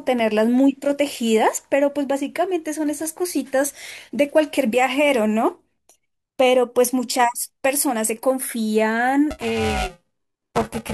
tenerlas muy protegidas, pero pues básicamente son esas cositas de cualquier viajero, ¿no? Pero pues muchas personas se confían eh, porque cree